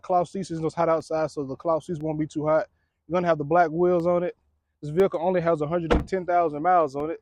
cloth seats. It's hot outside, so the cloth seats won't be too hot. You're going to have the black wheels on it. This vehicle only has 110,000 miles on it.